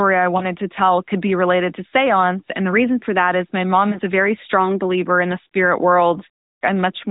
story I wanted to tell could be related to seance. And the reason for that is my mom is a very strong believer in the spirit world. I'm much